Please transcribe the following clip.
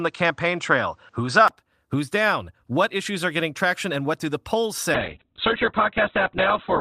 the campaign trail. Who's up? Who's down? What issues are getting traction and what do the polls say? Search your podcast app now for